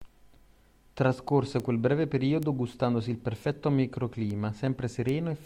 Trascorse quel breve periodo gustandosi il perfetto microclima sempre sereno e